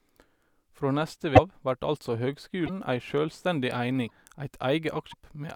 Frå neste av vert altså høgskulen ei sjølvstendig eining , eit eige aksjeselskap med